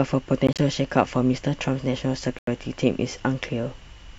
of a potential shakeup for Mister Trump's national security team is unclear